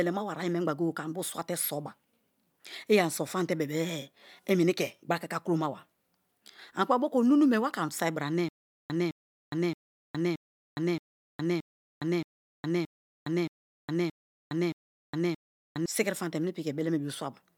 belemaba were ayé men gba gogeye-e ke ani bo swate sō ba. I ani so famate bebe-e i me-ni ke gboru aka-ka kuro maba mok u onumu me wa ke ani soi bra ane sikiri famte meni ke belemd biō swaba